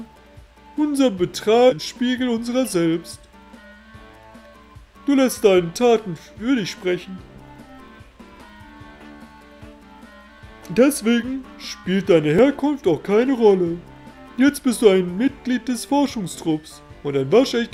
Unser Betragen ein Spiegel unserer selbst. Du lässt deinen Taten für dich sprechen. Deswegen spielt deine Herkunft auch keine Rolle. Jetzt bist du ein Mitglied des Forschungstrupps und ein waschechter